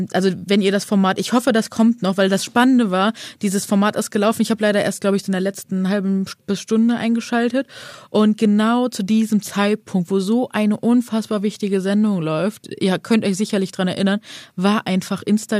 also wenn ihr das Format, ich hoffe, das kommt noch, weil das Spannende war, dieses Format ist gelaufen. Ich habe leider erst, glaube ich, in der letzten halben bis Stunde eingeschaltet. Und genau zu diesem Zeitpunkt, wo so eine unfassbar wichtige Sendung läuft, ihr könnt euch sicherlich dran erinnern, war einfach Instagram,